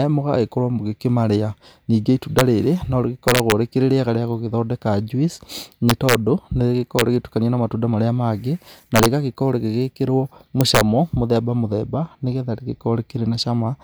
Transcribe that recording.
mũgagĩkorwo mũgĩkĩmarĩa. Ningĩ itunda rĩrĩ, no rĩgĩkoragwo rĩkĩrĩ rĩega rĩa gũgĩthondeka juice, nĩ tondũ nĩ rĩgĩkoragwo rĩgĩtukanio na matunda marĩa mangĩ, na rĩgagĩkorwo rĩgĩgĩkĩrwo mũcamo mũthemba mũthemba, nĩgetha rĩgĩkorwo rĩkĩrĩ na cama